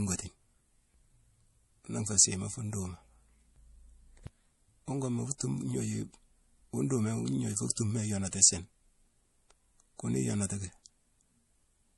bhughatine. Ghuna nfé siima fu ndowuma. Wungoma fu-tungh-gnoju-wu-ndowuma-gnoju fu tumma i yénoti siini. Ghune i yonotiki.